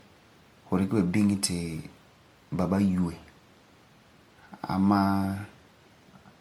fu dikɛ la biŋɛ ti ba ba yue. Amaa,